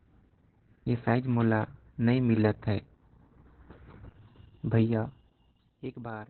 ऐ size मोला नही मिले भैया एक बार